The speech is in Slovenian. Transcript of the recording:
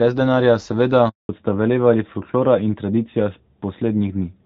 Brez denarja, seveda, kot sta velevali folklora in tradicija poslednjih dni.